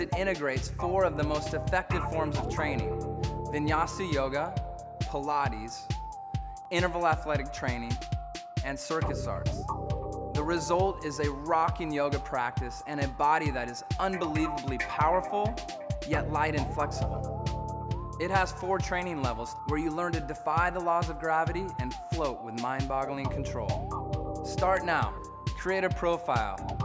it integrates four of the most effective forms of training vinyasa yoga, Pilates, interval athletic training, and circus arts. The result is a rocking yoga practice and a body that is unbelievably powerful, yet light and flexible. It has four training levels where you learn to defy the laws of gravity and float with mind boggling control. Start now. Create a profile.